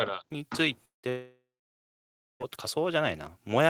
について仮想じゃないな燃